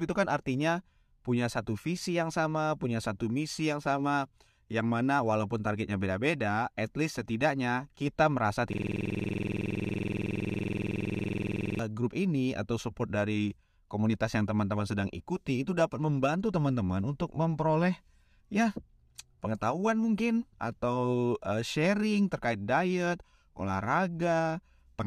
itu kan artinya punya satu visi yang sama, punya satu misi yang sama, yang mana walaupun targetnya beda-beda, at least setidaknya kita merasa tidak grup ini atau support dari komunitas yang teman-teman sedang ikuti itu dapat membantu teman-teman untuk memperoleh ya pengetahuan mungkin atau uh, sharing terkait diet, olahraga,